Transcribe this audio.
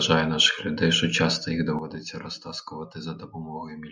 зближає наших людей, що часто їх доводиться розтаскувати за допомогою